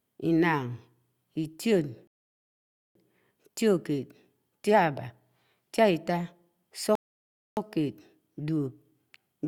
yé ltiokéd, ábá ye usúkéd. íbá, elip yè Itiábá, ábà ye dùop.